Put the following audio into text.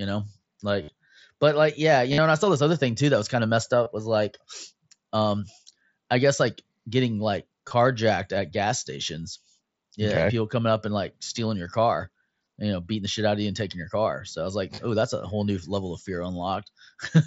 you know. Like, but like, yeah, you know. And I saw this other thing too that was kind of messed up. Was like, um, I guess like getting like carjacked at gas stations. Yeah, okay. people coming up and like stealing your car you know, beating the shit out of you and taking your car. So I was like, oh, that's a whole new level of fear unlocked.